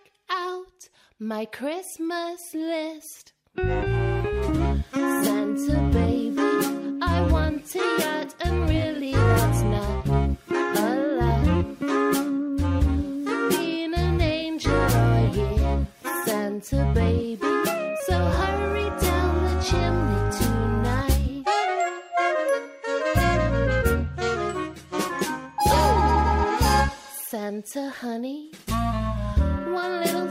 out. My Christmas list. Santa baby, I want a yacht, and really that's not a lot. Being an angel, oh yeah, Santa baby. So hurry down the chimney tonight. Santa honey, one little